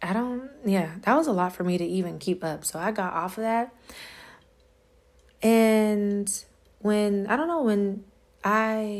I don't, yeah, that was a lot for me to even keep up. So I got off of that. And when, I don't know, when I,